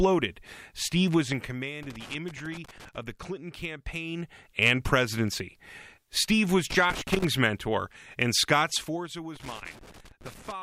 Steve was in command of the imagery of the Clinton campaign and presidency. Steve was Josh King's mentor, and Scott Sforza was mine. The Fathers